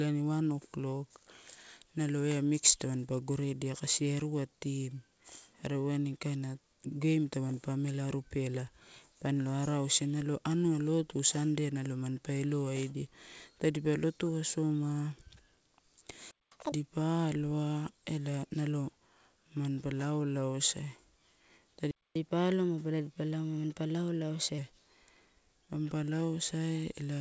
la ni one oklok. Nalo eia mix tamanipa goreidia kasi ia erua team are waini kaina game tamanipa amela rupee a ela pani lo arausia. Anuna lotu sundae nalo manpa elowaidia, tadipa ltu asoma todipa aloa ela nalo manpa laulausae. Tadipa akamaba ela dipa lauma manpa laulausae, manpa lausae ela